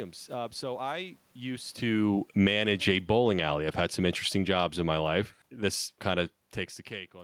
Williams. Uh, so, I used to manage a bowling alley. I've had some interesting jobs in my life. This kind of takes the cake on